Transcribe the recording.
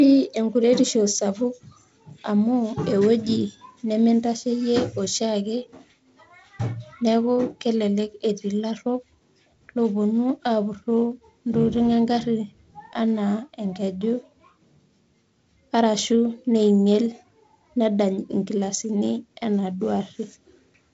enkuretishovsapuk amu ewueji nemitasheyie oshiake neaku kelelek etii laruok opuno apuroo ntokitin engari anaa enkeju arashu ninyel nedany ngilasini enaduoari.